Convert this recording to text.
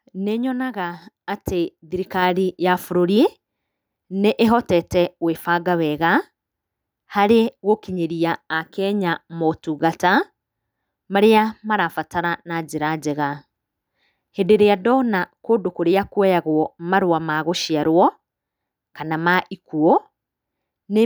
Nĩnyonaga atĩ thirikari ya bũrũri, nĩĩhotete gwĩbanga wega, harĩ gũkinyĩria akenya motungata, marĩa marabatara na njĩra njega. Hĩndĩ ĩrĩa ndona kũndũ kũrĩa kuoyagwo marũa ma gũciarwo, kana ma ikuũ,